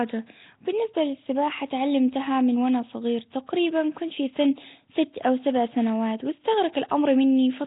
بالنسبة للسباحة تعلمتها من وأنا صغير تقريب، كنت في سن ست أو سبع سنوات، وأستغرق الأمر مني فترة